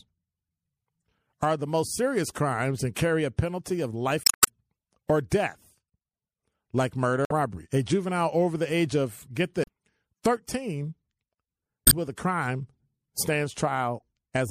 are the most serious crimes and carry a penalty of life or death like murder robbery. A juvenile over the age of, get this, 13, with a crime, stands trial as